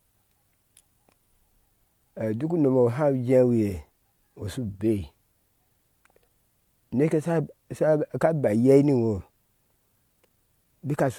a duk unoŋ we iŋo háá ujeŋe iye iŋo shu bei uneka sha aka ba iyei ni iŋo bika a shu